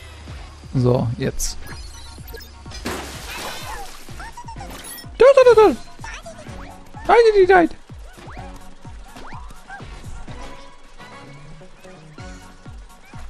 So, jetzt. Da, da, da, da. Nein, die nein.